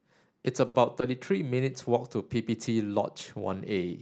it's about thirty three minutes' walk to P P T Lodge one A